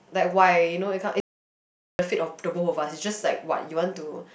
like why you know it's benefit for both of us just like what you want to